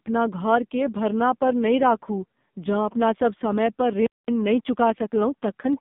अपना घरकेँ भरना पर नहि राखू। जँ अपना सब समय पर ऋण नहि चुका सकलहुँ तखन